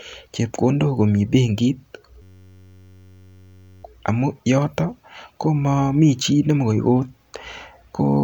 chepkondok komi benkiit amun yoto komami chii nemokoi